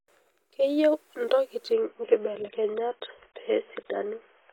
Keyieu ntokitin nkibelekenyat pee esidanu.